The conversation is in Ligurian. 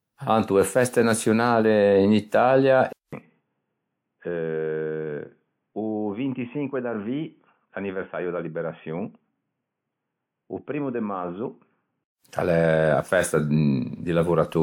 Alantô e feste naçionale in Italia en: eh o vintiçinque d'arvî, anniversäio da liberaçion, o primmo de mazzo ch'a l'é a festa di lavoratori,